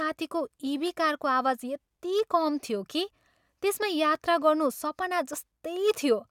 साथीको इभी कारको आवाज यति कम थियो कि त्यसमा यात्रा गर्नु सपना जस्तै थियो।